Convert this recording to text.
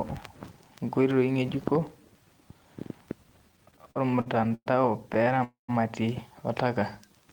inkoitoi ngejuko ormutandao peeramatie oltaka,